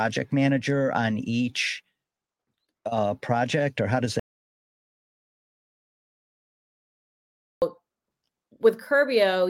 project manager on each? uh, project, or how does that know, with Curbio,